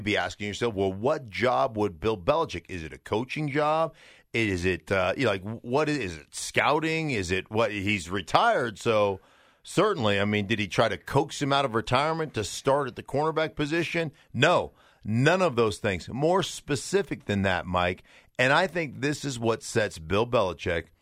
be asking yourself, well, what job would Bill Belichick? Is it a coaching job? Is it uh, like what is, it? Scouting? Is it what? He's retired, so Certainly. I mean, did he try to coax him out of retirement to start at the cornerback position? No, none of those things. More specific than that, Mike. And I think this is what sets Bill Belichick